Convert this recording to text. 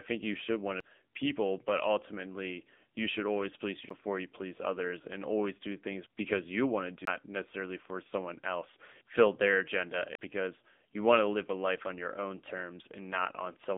think you should want people but ultimately you should always please before you please others and always do things because you want to do not necessarily for someone else fill their agenda and because you want to live a life on your own terms and not on someone